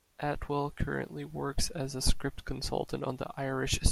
Atwell currently works as a script consultant on the Irish